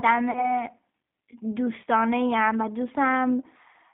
آدم دوستانه ایم و دوستم